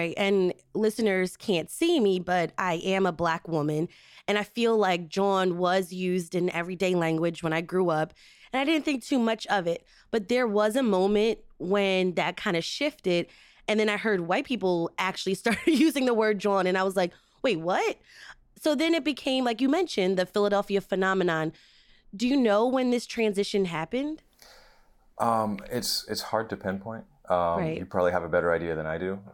Right. And listeners can't see me, but I am a black woman. And I feel like jawn was used in everyday language when I grew up. And I didn't think too much of it. But there was a moment when that kind of shifted. And then I heard white people actually start using the word jawn. And I was like, wait, what? So then it became, like you mentioned, the Philadelphia phenomenon. Do you know when this transition happened? Um, it's it's hard to pinpoint. Um, right. You probably have a better idea than I do